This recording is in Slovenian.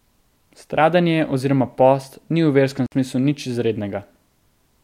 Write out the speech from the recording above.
Stradanje oziroma post ni v verskem smislu nič izrednega.